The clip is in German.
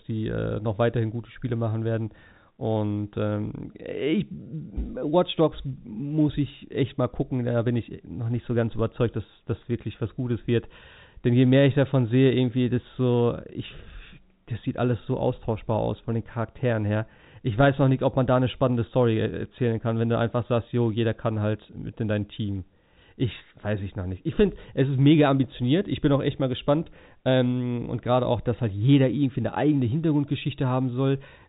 die äh, noch weiterhin gute Spiele machen werden. Und ähm, ich, Watch Dogs muss ich echt mal gucken, da bin ich noch nicht so ganz überzeugt, dass das wirklich was Gutes wird. Denn je mehr ich davon sehe, irgendwie, das so, ich, das sieht alles so austauschbar aus von den Charakteren her ich weiß noch nicht, ob man da eine spannende Story äh, erzählen kann, wenn du einfach sagst, jo, jeder kann halt mit in dein Team. Ich weiß ich noch nicht. Ich finde, es ist mega ambitioniert. Ich bin auch echt mal gespannt. Ähm, und gerade auch, dass halt jeder irgendwie eine eigene Hintergrundgeschichte haben soll.